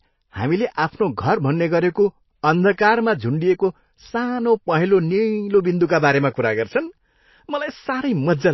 हामीले आफ्नो घर भन्ने गरेको अन्धकारमा झुन्डिएको सानो पहेँलो निलो बिन्दुका बारेमा कुरा गर्छन्, मलाई साह्रै मजा